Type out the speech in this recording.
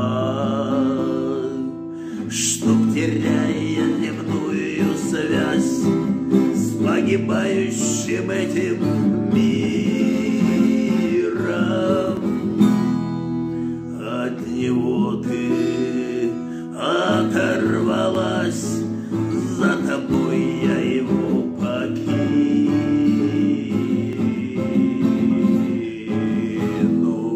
загибающим этим миром.